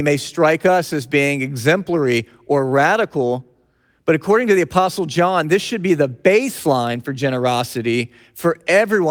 may strike us as being exemplary or radical, but according to the Apostle John, this should be the baseline for generosity for everyone